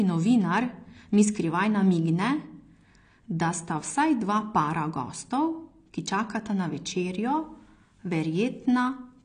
novinar mi skrivaj namigne, da sta vsaj dva para gostov, ki čakata na večerjo, verjetna